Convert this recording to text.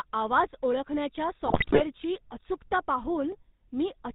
आवाज ओळखण्याच्या सॉफ्टवेअरची अचूकता पाहून मी